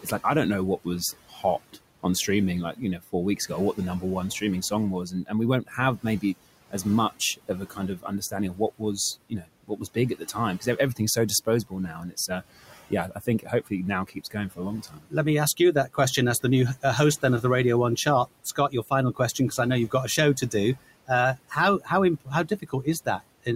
It's like I don't know what was hot on streaming like you know four weeks ago what the number one streaming song was and, and we won't have maybe as much of a kind of understanding of what was you know what was big at the time because everything's so disposable now and it's uh, yeah, I think hopefully now keeps going for a long time. Let me ask you that question as the new uh, host then of the Radio One chart, Scott. Your final question, because I know you've got a show to do. Uh, how how imp- how difficult is that